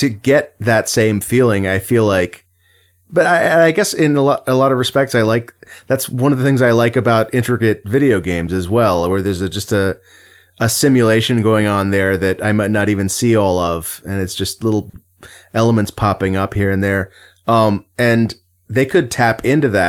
to get that same feeling, I feel like but I, I, guess in a lot, a lot, of respects, I like that's one of the things I like about intricate video games as well, where there's a, just a a simulation going on there that I might not even see all of, and it's just little elements popping up here and there. Um, and they could tap into that